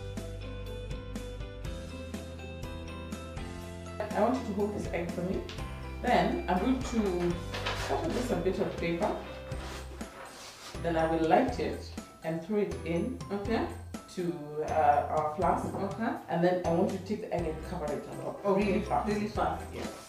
I want you to hold this egg for me. Then I'm going to off this a bit of paper. Then I will light it and throw it in, okay, to uh, our flask. Okay. And then I want you to take the egg and cover it on top. Really fast. Really fast, yes.